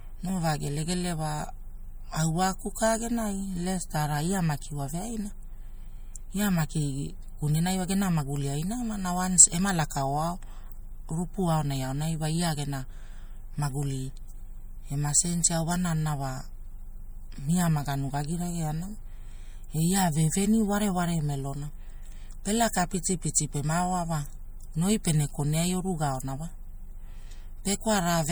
Noo va gelege, au waauku ka genai Lestara ia maki wave aina. Ia maki kunenai wa gena maguli ai nama, na wana ema laka oao rupu aonai wa ia gena maguli ema canitao ne wanana wa ia maga nugagirageana wa. Ia veveni ware ware meloa, pelaka piti pema oa wa, ne oi pene kone ai oruga aona wa, pe kara